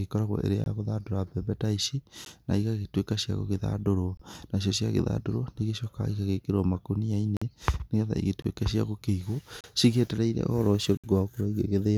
ĩkoragwo ĩrĩ ya gũthandũra mbembe ta ici na igagĩtuĩka cia gũgĩthandũrwo, na cio ciathandũrwo nĩgĩcokaga igekĩrwo makũnia-inĩ nĩgetha igĩtuĩke ciagũkĩigwo cigĩetereire ũhoro ũcio ũngĩ wagũkorwo igĩgĩthĩo